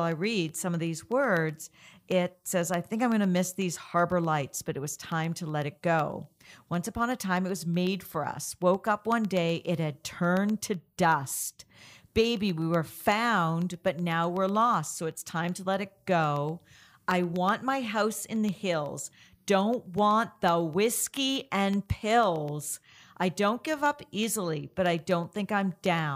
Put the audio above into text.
I read some of these words. It says, I think I'm going to miss these harbor lights, but it was time to let it go. Once upon a time, it was made for us. Woke up one day, it had turned to dust. Baby, we were found, but now we're lost. So it's time to let it go. I want my house in the hills, don't want the whiskey and pills. I don't give up easily, but I don't think I'm down.